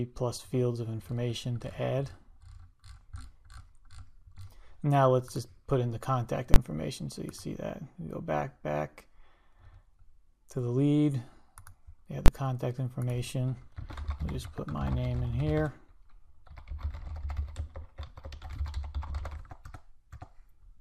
plus fields of information to add. Now let's just put in the contact information so you see that. go back, back to the lead. They have the contact information. I'll just put my name in here.